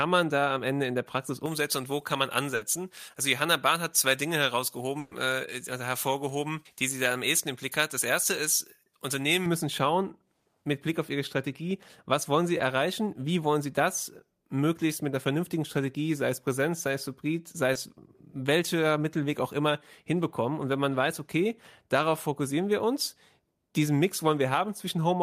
man da am Ende in der Praxis umsetzen und wo kann man ansetzen? Also Johanna Bahn hat zwei Dinge herausgehoben, äh, also hervorgehoben, die sie da am ehesten im Blick hat. Das erste ist, Unternehmen müssen schauen, mit Blick auf ihre Strategie, was wollen sie erreichen? Wie wollen sie das möglichst mit einer vernünftigen Strategie, sei es Präsenz, sei es Hybrid, sei es welcher Mittelweg auch immer, hinbekommen. Und wenn man weiß, okay, darauf fokussieren wir uns, diesen Mix wollen wir haben zwischen